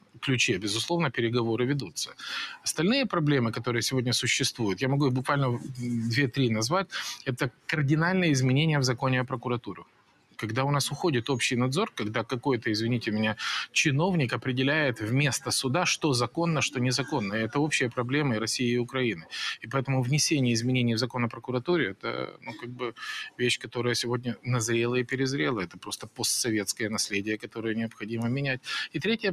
ключе, безусловно, переговоры ведутся. Остальные проблемы, которые сегодня существуют, я могу их буквально 2-3 назвать, это кардинальные изменения в законе Amazônia à Procuratura. когда у нас уходит общий надзор, когда какой-то, извините меня, чиновник определяет вместо суда, что законно, что незаконно. И это общая проблема и России, и Украины. И поэтому внесение изменений в закон о прокуратуре – это ну, как бы вещь, которая сегодня назрела и перезрела. Это просто постсоветское наследие, которое необходимо менять. И третья